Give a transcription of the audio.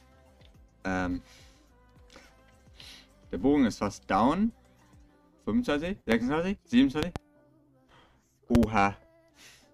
Der Bogen ist fast down. 25, 26, 27. Oha.